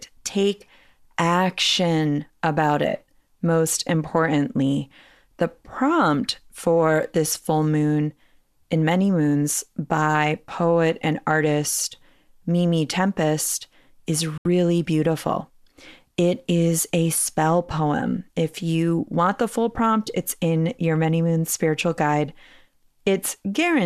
Take action about it, most importantly. The prompt for this full moon in many moons by poet and artist Mimi Tempestt is really beautiful. It is a spell poem. If you want the full prompt, it's in your Many Moons spiritual guide. It's